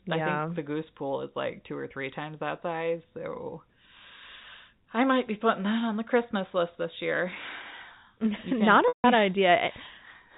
yeah. I think the goose pool is like two or three times that size. So I might be putting that on the Christmas list this year. Can, not a bad you, idea.